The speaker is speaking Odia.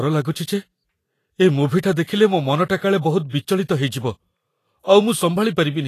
ଡର ଲାଗୁଚି ଯେ ଏ ମୁଭିଟା ଦେଖିଲେ ମୋ' ମନଟା କାଳେ ବହୁତ ବିଚଳିତ ହେଇଯିବ, ଆଉ ମୁଁ ସମ୍ଭାଳି ପାରିବିନି ।